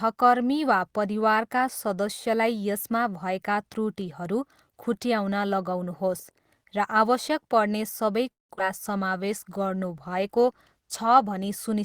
सहकर्मी वा परिवारका सदस्यलाई यसमा भएका त्रुटिहरू खुट्ट्याउन लगाउनुहोस् र आवश्यक पर्ने सबै कुरा समावेश गर्नुभएको छ भनी